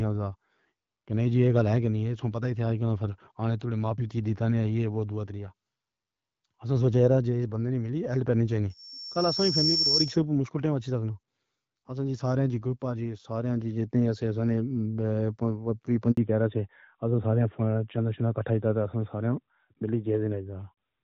نہیں ہوتا؟ کَنہیا، یہ بات ہے کہ نہیں، پتا ہی نہیں پھر آہنے توڑے ماپ دِئے دانے یہ وہ دُعا طَری ہے اَصل سوچے دا جہ بندے نی مِلی ہیلپ چاہیے۔ کل ایسں فیملی پَر اور مُشکِل ٹائم میں۔ ایسں جے سارے گروپ جی سارے جِتنے ایسں ایسں نے پَن٘جی کہہ رہے تھے۔ اِس سارے چندہ شُدھ اکٹھّا کر کے۔ سارے ملی جیسے نہ جائے